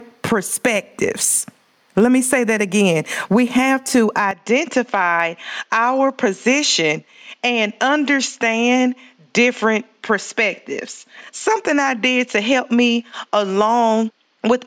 perspectives. Let me say that again. We have to identify our position and understand different perspectives. Something I did to help me along with